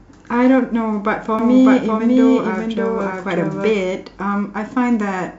I don't know but for me even though I've travel quite a bit um I find that